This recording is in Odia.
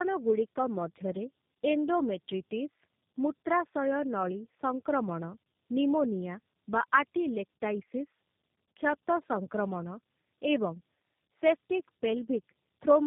କାରଣଗୁଡ଼ିକ ମଧ୍ୟରେ ଏଣ୍ଡୋମେଟ୍ରିଟିସ୍, ମୂତ୍ରାଶୟ ନଳୀ ସଂକ୍ରମଣ, ନିମୋନିଆ ଆଟିଲେକ୍ଟାଇସିସ୍, କ୍ଷତ ସଂକ୍ରମଣ, ଏବଂ ସେପ୍ଟିକ୍ ପେଲଭିକ୍